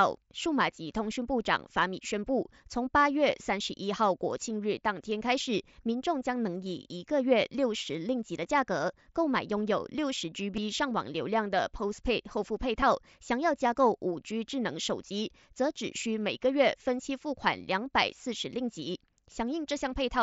套，数码及通讯部长法米宣布，从八月三十一号国庆日当天开始，民众将能以一个月六十令吉的价格购买拥有六十 GB 上网流量的 Post Pay 后付配套。想要加购五 G 智能手机，则只需每个月分期付款两百四十令吉。响应这项配套